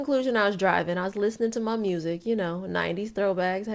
conclusion I was driving. I was listening to my music, you know, 90s throwbacks,